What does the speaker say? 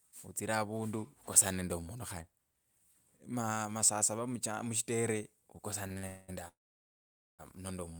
utsire avandu ukosane nende omundu khale aah masaba mch mushitere ukosane nende ar nende